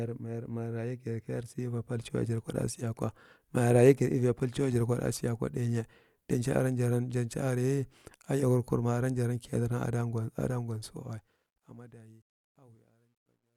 Mayar, mayar, mayarra yagi ava pal xuw ja kwaɗa biyalkwa. Mayarra yagi ava pal cuw jar kwaɗu siyalwa ɗainya. Thanci aren jara lthanci are, a eyakur kurma aran, jaran kiyadaran ada ugwa sa uwawa. Amma dayi a hawya are cuwa, jaran